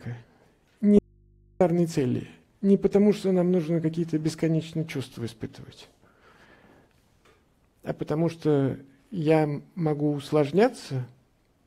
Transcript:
не утилитарной цели, не потому, что нам нужно какие-то бесконечные чувства испытывать, а потому что я могу усложняться –